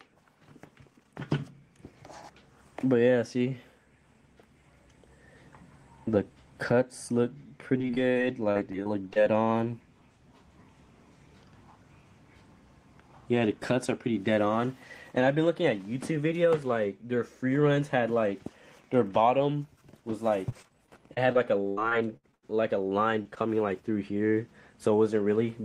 but yeah see the cuts look pretty good like they look dead on yeah the cuts are pretty dead on and i've been looking at youtube videos like their free runs had like their bottom was like it had like a line like a line coming like through here so it wasn't really